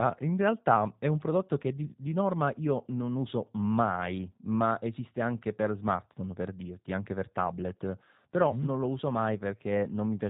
in realtà è un prodotto che di, di, norma io non uso mai, ma esiste anche per smartphone, per dirti, anche per tablet, però mm-hmm. non lo uso mai perché non mi piace